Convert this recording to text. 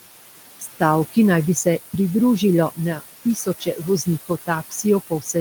Stavki naj bi se pridružilo na tisoče voznikov taksijev po vsej